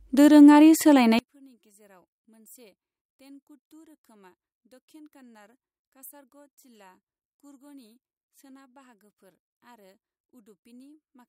दोरोङारि सोलायनायफोरनि गेजेराव मोनसे, तेनकुट्टू रोखोमा दक्षिण कन्नड़, कासरग'ड जिल्ला, कुर्गनि सोनाब बाहागोफोर, आरो उडुपीनि